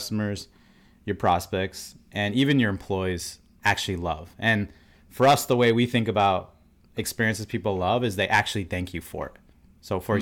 customers, your prospects, and even your employees actually love. And for us, the way we think about experiences people love is they actually thank you for it. So, for mm